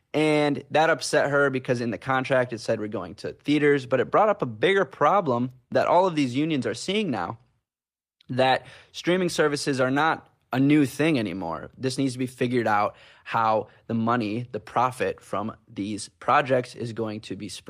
And that upset her because in the contract it said we're going to theaters, but it brought up a bigger problem that all of these unions are seeing now that streaming services are not a new thing anymore. This needs to be figured out how the money, the profit from these projects is going to be spread